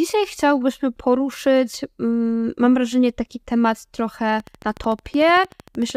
dzisiaj chciałbyśmy poruszyć, mm, mam wrażenie, taki temat trochę na topie, myślę,